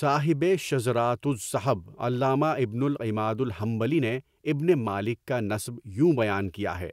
صاحبِ شذراتُ الذَّھَب علامہ ابنُ العماد الحنبلی نے ابن مالک کا نسب یوں بیان کیا ہے